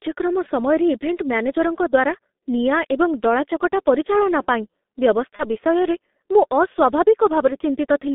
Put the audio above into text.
କାର୍ଯ୍ୟକ୍ରମ ସମୟରେ ଇଭେଣ୍ଟ ମ୍ୟାନେଜର୍‌ଙ୍କ ଦ୍ୱାରା ନିଆଁ ଏବଂ ଦଳାଚକଟା ପରିଚାଳନା ପାଇଁ ବ୍ୟବସ୍ଥା ବିଷୟରେ ମୁଁ ଅସ୍ୱାଭାବିକ ଭାବରେ ଚିନ୍ତିତ ଥିଲି